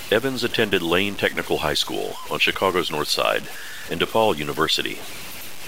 Evans attended Lane Technical High School on Chicago's North Side and DePaul University.